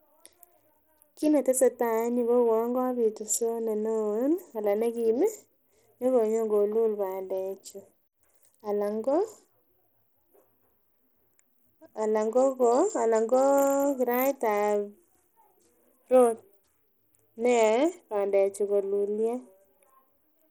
Kit nesetai en yuu ko uwon kopit nisome neo anan nekim Ii nekonyon kolul pandek chuu anan ko alan ko alan ko kiraitab neyoe pandechu kololyo.